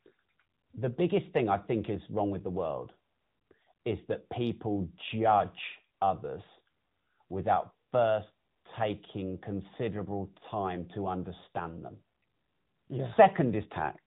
The biggest thing I think is wrong with the world is that people judge others without first taking considerable time to understand them. Yeah. Second is tax,